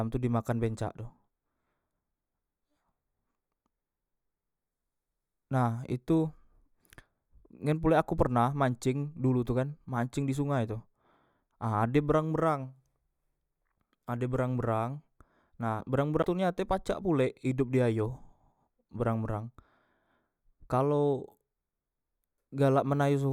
tu dimakan bencak tu nah itu ngen pulek aku pernah manceng dulu tu kan manceng di sungai tu ah ade berang berang ade berang berang nah berang berang tu niate pacak pulek idop di ayo berang berang kalo galak men ayo